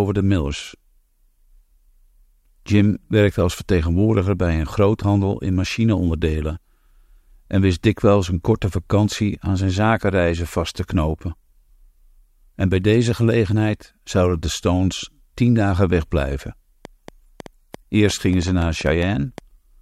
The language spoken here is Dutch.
de Mills. Jim werkte als vertegenwoordiger bij een groothandel in machineonderdelen en wist dikwijls een korte vakantie aan zijn zakenreizen vast te knopen. En bij deze gelegenheid zouden de Stones tien dagen wegblijven. Eerst gingen ze naar Cheyenne